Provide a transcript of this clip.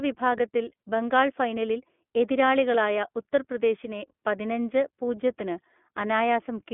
വിഭാഗത്തിൽ ബംഗാൾ ഫൈനലിൽ എതിരാളികളായ ഉത്തർപ്രദേശിനെ പതിനഞ്ച്, പൂജ്യത്തിന് അനായാസം